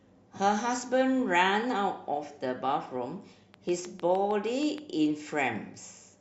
her husband ran out of the bathroom his body in